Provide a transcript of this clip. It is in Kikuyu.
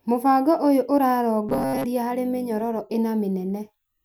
Mũbango ũyũ ũrarongoreria harĩ mĩnyororo ĩna mĩnene: